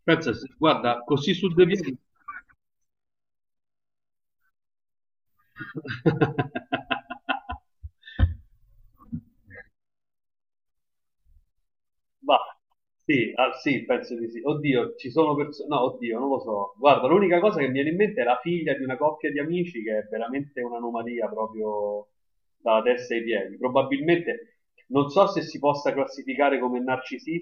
Pensa, se- guarda, così su due piedi. Ma sì, ah, sì, penso di sì. Oddio, ci sono persone. No, oddio, non lo so. Guarda, l'unica cosa che mi viene in mente è la figlia di una coppia di amici che è veramente un'anomalia proprio dalla testa ai piedi. Probabilmente non so se si possa classificare come narcisista,